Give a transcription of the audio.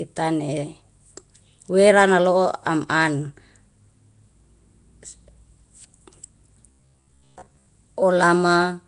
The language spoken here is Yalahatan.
itane wera nalooam an, olama